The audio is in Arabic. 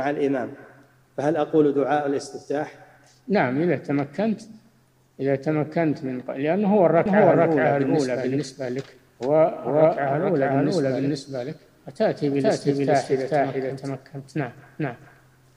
مع الإمام فهل أقول دعاء الاستفتاح؟ نعم إذا تمكنت إذا تمكنت من لأنه هو الركعة الأولى بالنسبة لك هو الركعة الأولى بالنسبة لك فتأتي بالاستفتاح إذا تمكنت نعم